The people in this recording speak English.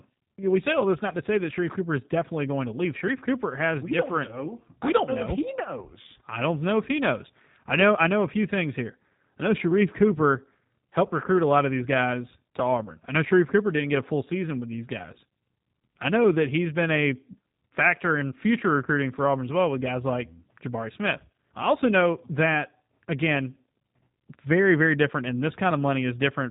We say all this not to say that Sharife Cooper is definitely going to leave. Sharife Cooper has we different. Don't know. We don't, don't know, know if he knows. I don't know if he knows. I know I know a few things here. I know Sharife Cooper helped recruit a lot of these guys to Auburn. I know Sharife Cooper didn't get a full season with these guys. I know that he's been a factor in future recruiting for Auburn as well with guys like Jabari Smith. I also know that again, very very different and this kind of money is different